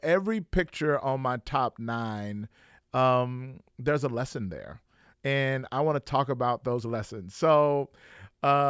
every picture on my top nine, um, there's a lesson there. And I want to talk about those lessons. So uh,